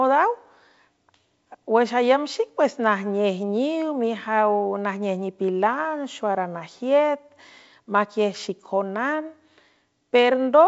moodaw wüx alamb xic pues najnej niw mijaw najnej nipilan xoara najiüt maquiej xicónan per